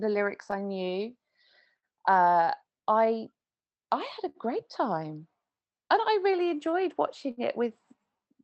the lyrics I knew. Uh, I I had a great time, and I really enjoyed watching it with